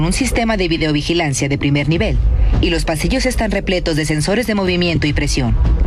un sistema de videovigilancia de primer nivel y los pasillos están repletos de sensores de movimiento y presión.